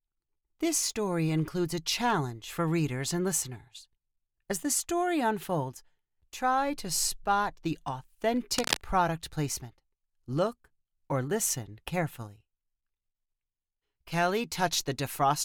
This story includes a challenge for readers and listeners. As the story unfolds, try to spot the authentic product placement. Look or listen carefully. Kelly touched the defrost